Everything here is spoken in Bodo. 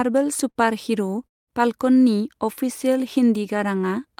मार्बल सुपारहीर' फाल्कननि अफिसियेल हिन्दी गाराङा